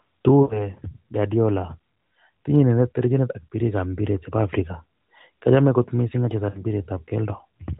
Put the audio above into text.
Toure: Guardiola ' Tinye inendet terchinet ag pirik ap imbiret chepo africa. Kiochome kot missing achezan imbiret ap keldo.